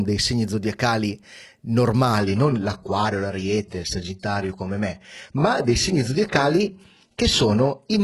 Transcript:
dei segni zodiacali normali, non l'acquario, l'ariete, il sagittario come me, ma dei segni zodiacali che sono i